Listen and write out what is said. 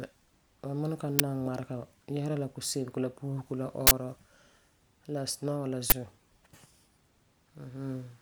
me, bama ni ka nɔŋɛ ŋmarega wa yɛsera la kusebego la puusego la ɔɔrɔ la snow la Zuo. Mm hmm.